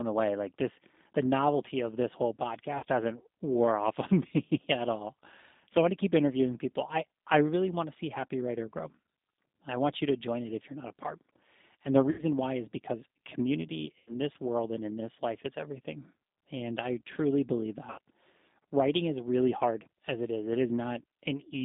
away. Like this, the novelty of this whole podcast hasn't wore off on me at all. So I want to keep interviewing people. I, I really want to see Happy Writer grow. I want you to join it if you're not a part. And the reason why is because community this world and in this life is everything. And I truly believe that. Writing is really hard as it is. It is not an